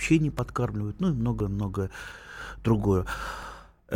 вообще не подкармливают, ну и многое-многое другое.